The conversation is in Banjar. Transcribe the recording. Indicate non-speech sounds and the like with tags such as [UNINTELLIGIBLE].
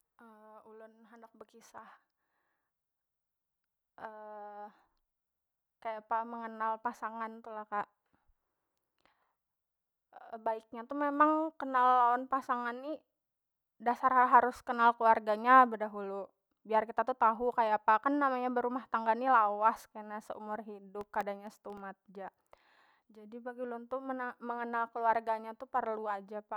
[HESITATION] ulun handak bekisah [HESITATION] kaya apa mengenal pasangan tu lah kak [HESITATION] baiknya tu memang kenal lawan pasangan ni dasar hal tarus kenal keluarganya bedahulu biar kita tu tahu kaya apa kan namanya berumah tangga ni lawas kena seumur hidup kada nya stumat ja jadi bagi ulun tu [UNINTELLIGIBLE] mengenal keluarga nya tu perlu aja